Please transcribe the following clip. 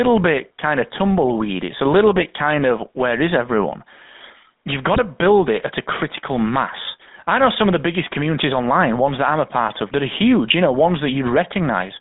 little bit kind of tumbleweed. It's a little bit kind of where is everyone? You've got to build it at a critical mass. I know some of the biggest communities online, ones that I'm a part of, that are huge, you know, ones that you'd recognize